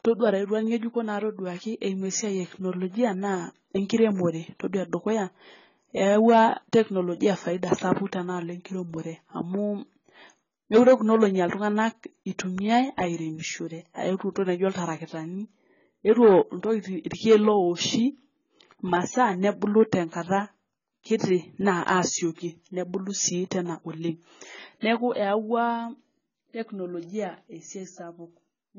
Todua ireruat ng'ejuko natoduaki eimu esiai eknolojia naa enkiremore todua edukuya eyawua teknolojia faida sapuk tenaalo enkiremore amu mekure kuna olong'i altung'anak itumiae airemishore eetuo intoki naijio iltarakitani eetuo intokiti irkeek lowoshi imasaa nebulu tenkata kiti naa asioki nebulu sii tena oleng neeku eyawua teknolojia esiai sapuk